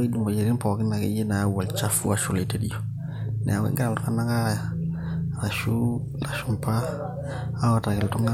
moyiaritin pookin akeyie naayau olchafu ashu oliteirio. Niaku kegira iltun`ganak ashu ilashumpa uataki iltung`anak